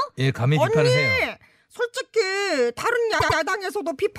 예, 감히 비판을 해요. 솔직히 다른 야당에서도 비판의